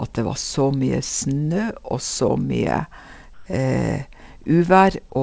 At det var så mye snø og så mye uvær